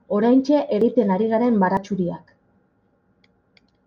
oraintxe ereiten ari garen baratxuriak.